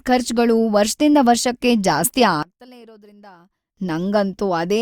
ಖರ್ಚ್‌ಗಳು ವರ್ಷದಿಂದ ವರ್ಷಕ್ಕೆ ಜಾಸ್ತಿ ಆಗ್ತಲೇ ಇರೋದ್ರಿಂದ ನಂಗಂತೂ ಅದೇ